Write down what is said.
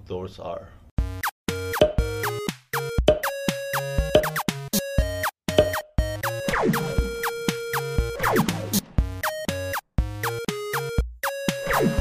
those are.